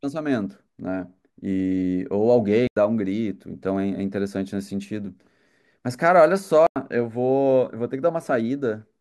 pensamento, né? E, ou alguém dá um grito, então é, é interessante nesse sentido. Mas, cara, olha só, eu vou, eu vou ter que dar uma saída